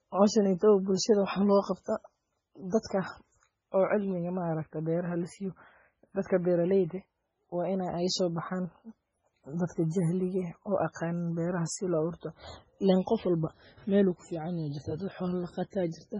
Howshaneytow waxaa bulshaada loga qabta dadka oo ma argta cilmiga beraha lasiyo, dadka beera leyd ah waa in ee sobaxan dadka jahliga eh oo aad aqanin beraha sithi lo aburo, ilen qof walba meel ayu ku fican yehe, dad xola daqata